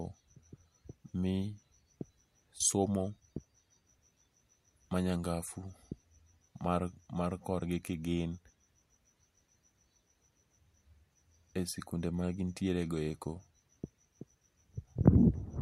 mi somo manyanga'fu mar korgi kigin e sikunde ma gintieregoeko.